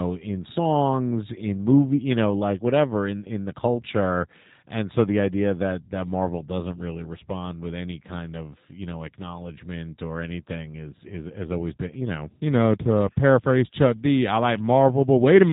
in songs, in movie, you know, like whatever in in the culture and so the idea that that Marvel doesn't really respond with any kind of you know acknowledgement or anything is is has always been you know you know to paraphrase Chuck D. I like Marvel, but wait a